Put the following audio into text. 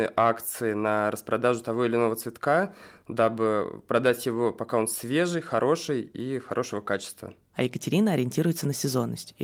акции на распродажу того или иного цветка, дабы продать его, пока он свежий, хороший и хорошего качества. А Екатерина ориентируется на сезонность и